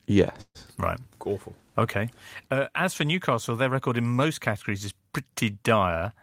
Yes. Right. Awful. Okay. Uh, as for Newcastle, their record in most categories is pretty dire.